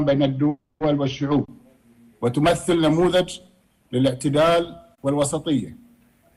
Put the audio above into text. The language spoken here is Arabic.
بين الدول والشعوب وتمثل نموذج للاعتدال والوسطية